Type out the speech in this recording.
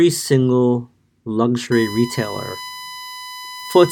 single luxury retailer footsteps